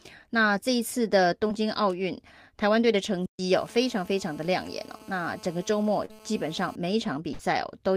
那这一次的东京奥运，台湾队的成绩哦，非常非常的亮眼哦。那整个周末基本上每一场比赛哦，都